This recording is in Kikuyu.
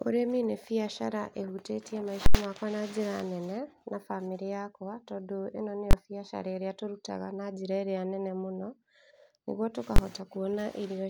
Ũrĩmi nĩ biacara ĩhutĩtie maica makwa na njĩra nene, na bamĩrĩ yakwa, tondũ ĩno nĩyo biacara ĩrĩa tũrutaga na njĩra ĩrĩa nene mũno, nĩgwo tũkahota kuona irio